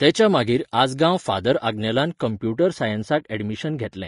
तेच्या मागीर आजगांव फादर आग्नेलांत कंम्प्यूटर सायन्साक admission घेतलें